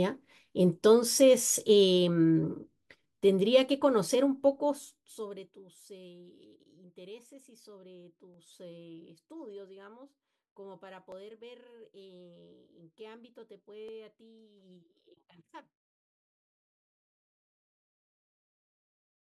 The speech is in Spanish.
entonces eh, mm, tendría que conocer un poco s- sobre tus eh, intereses y sobre tus eh, estudios, digamos, como para poder ver eh, en qué ámbito te puede a ti alcanzar.